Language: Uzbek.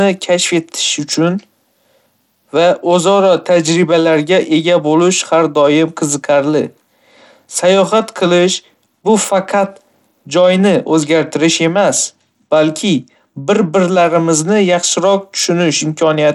kashf etish va o'zaro tajribalarga ega bo'lish har doim qiziqarli. Sayohat qilish - bu faqat joyni o'zgartirish emas, balki bir-birimizni yaxshiroq tushunish